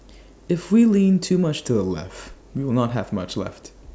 if we lean too much to A left we will not have much left